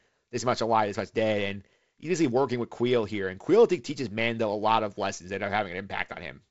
this much alive, this much dead, and he's working with Kuiil here, and Kuiil teaches Mando a lot of lessons that are having an impact on him.